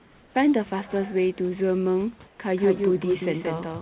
Find The fastest Way to Zurmang Kagyud Buddhist Centre